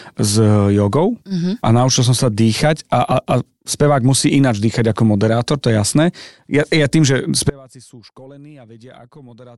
s e, jogou uh-huh. a naučil som sa dýchať a, a, a spevák musí ináč dýchať ako moderátor, to je jasné. Ja, ja tým, že speváci moderátor